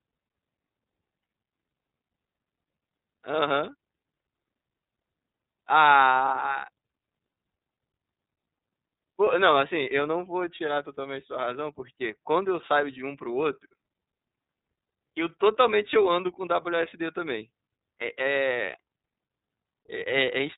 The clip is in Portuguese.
Aham. Ah. pô, Não, assim, eu não vou tirar totalmente sua razão, porque quando eu saio de um pro outro, eu totalmente eu ando com WSD também. É, é, é, é é